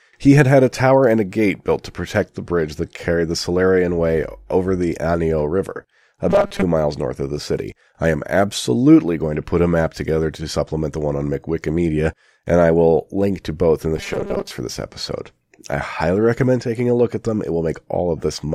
He had had a tower and a gate built to protect the bridge that carried the Salarian Way over the Anio River, about two miles north of the city. I am absolutely going to put a map together to supplement the one on Wikimedia, and I will link to both in the show notes for this episode. I highly recommend taking a look at them, it will make all of this